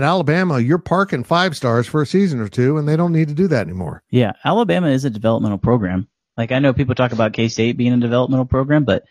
Alabama, you're parking five stars for a season or two, and they don't need to do that anymore. Yeah, Alabama is a developmental program. Like I know people talk about K State being a developmental program, but